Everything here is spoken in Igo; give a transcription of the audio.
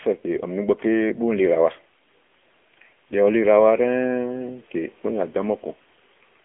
ɖɛ́ɛ́ tè búni wa dò ámɔ̀ku ígb úni dò àkpó